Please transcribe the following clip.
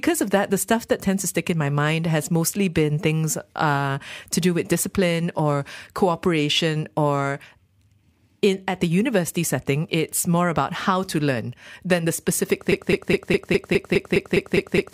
because of that, the stuff that tends to stick in my mind has mostly been things uh, to do with discipline or cooperation or in at the university setting, it's more about how to learn than the specific things